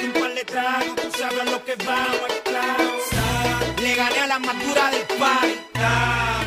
de un par de tragos. Tú sabes lo que vamos a estar. Le gané a la madura del party.